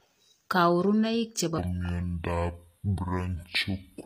Kaoarunoik chepo miondap